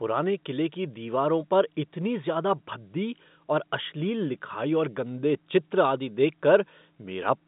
पुराने किले की दीवारों पर इतनी ज़्यादा भद्दी और अश्लील लिखाई और गंदे चित्र आदि देख कर मेरा